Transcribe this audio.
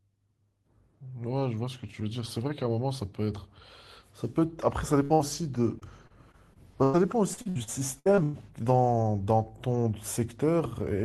Ouais, je vois ce que tu veux dire. C'est vrai qu'à un moment, ça peut être... Ça peut être- Après, ça dépend aussi de... Bah, ça dépend aussi du système dans, dans ton secteur et